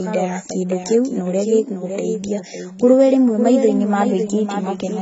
akarora baida ya kĩndũ kĩu na ũrĩa gĩgũteithia.Ngũrũwe rĩmwe maitho-inĩ ma andũ aingĩ